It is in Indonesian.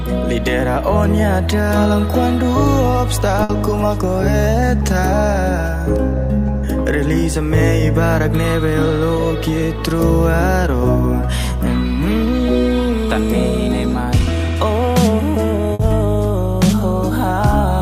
Didera onya dalam quando obstal kuma coeta Release me barak neve lo che truaro ini mai oh, oh, oh